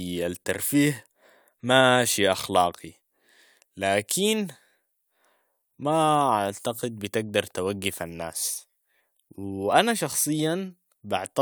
الترفيه ما شي أخلاقي، لكن ما أعتقد بتقدر توقف الناس و أنا شخصياً بعتبر